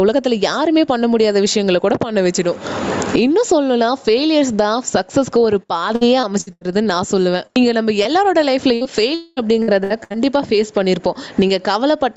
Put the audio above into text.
உலகத்தில் யாருமே பண்ண முடியாத விஷயங்களை கூட பண்ண வச்சிடும் இன்னும் சொல்லணும்னா ஃபெயிலியர்ஸ் தான் சக்ஸஸ்க்கு ஒரு பாதையே அமைச்சு தருதுன்னு நான் சொல்லுவேன் நீங்கள் நம்ம எல்லாரோட லைஃப்லையும் ஃபெயிலியர் அப்படிங்கிறத கண்டிப்பாக ஃபேஸ் பண்ணியிருப்போம் நீங்கள் கவலைப்பட்டா